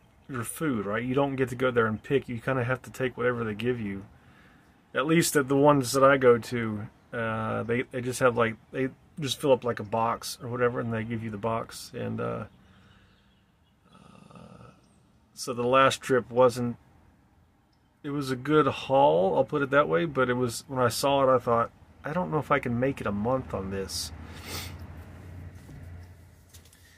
your food, right? You don't get to go there and pick. You kind of have to take whatever they give you. At least at the ones that I go to, uh, they they just have like they just fill up like a box or whatever, and they give you the box. And uh, uh, so the last trip wasn't. It was a good haul, I'll put it that way. But it was when I saw it, I thought I don't know if I can make it a month on this.